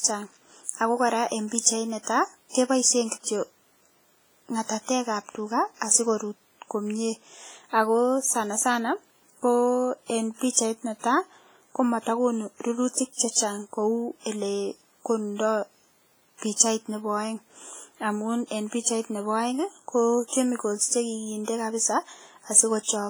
chechang akokoraa en bichaini netaa kebaishen kityo ngatatek ab tuga asikorut komie ako sanasana ko en bichait Neta Komatagonu rururtik chechang Kou elekonundo bichait Nebo aeng amun en bichait Nebo aeng ko chemicals chekikindee kabisa asikochaki